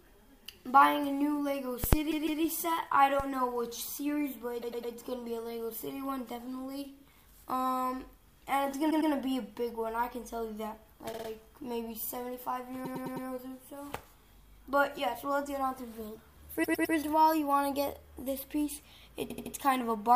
buying a new Lego City set. I don't know which series, but it's going to be a Lego City one, definitely. Um, and it's going to be a big one, I can tell you that. Like, maybe 75 euros or so. But yeah, so let's get on to the build. First of all, you want to get this piece. It's kind of a bar